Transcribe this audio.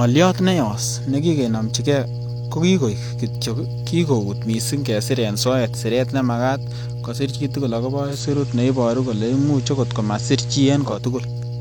Ngolyot neyos nekikenomchige ko kiigoik kityok, kikout missing kesir en soet siret nemakat kosir chitugul agobo aisurut, neiboru kole imuch okot komasir chi en kotogul.